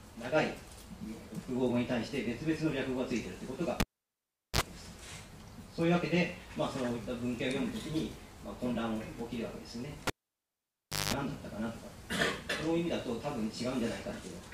長い複合語に対して別々の略語がついてるってことが、です。そういうわけで、まあ、そういった文献を読むときに、まあ、混乱が起きるわけですね。何だったかなとか、その意味だと多分違うんじゃないかっていうの